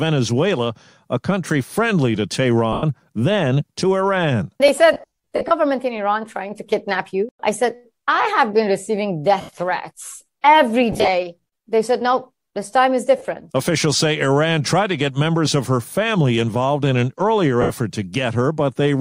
Venezuela, a country friendly to Tehran, then to Iran. They said, the government in Iran trying to kidnap you. I said, I have been receiving death threats every day they said, no, this time is different. Officials say Iran tried to get members of her family involved in an earlier effort to get her, but they